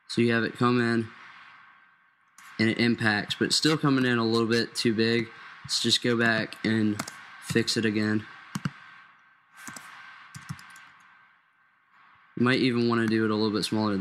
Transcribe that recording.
So you have it come in and it impacts, but still coming in a little bit too big. Let's just go back and fix it again. You might even want to do it a little bit smaller